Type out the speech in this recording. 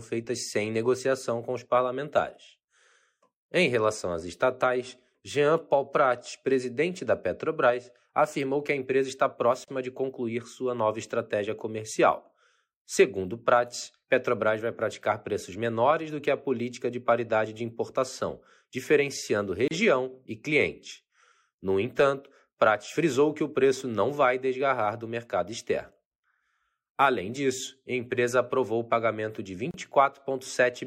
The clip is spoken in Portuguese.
feitas sem negociação com os parlamentares. Em relação às estatais, Jean Paul Prats, presidente da Petrobras, afirmou que a empresa está próxima de concluir sua nova estratégia comercial. Segundo Prates, Petrobras vai praticar preços menores do que a política de paridade de importação, diferenciando região e cliente. No entanto, Prates frisou que o preço não vai desgarrar do mercado externo. Além disso, a empresa aprovou o pagamento de 24,7